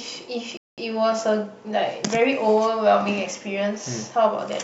if if it was a like overwhelming experience how about that